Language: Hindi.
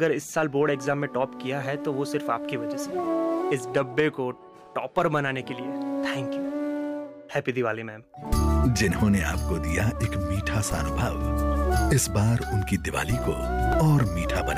अगर इस साल बोर्ड एग्जाम में टॉप किया है तो वो सिर्फ आपकी वजह से इस डब्बे को टॉपर बनाने के लिए thank you happy Diwali ma'am जिन्होंने आपको दिया एक मीठा सा अनुभव इस बार उनकी दिवाली को और मीठा